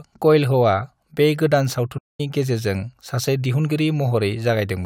कोएल्होआ बे गोदान सावथुननि गेजेरजों सासे दिहुनगिरि महरै जागायदोंमोन।